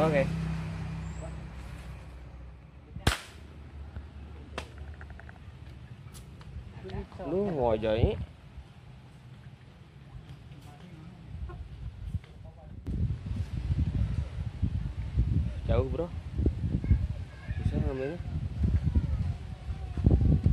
okay. lu ini jauh bro bisa ngambilnya